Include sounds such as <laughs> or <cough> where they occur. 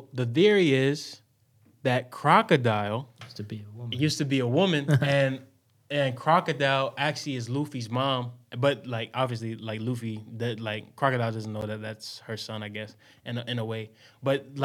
the theory is that crocodile used to be a woman. Used to be a woman, <laughs> and and crocodile actually is Luffy's mom. But like obviously, like Luffy, that like crocodile doesn't know that that's her son, I guess, in a, in a way. But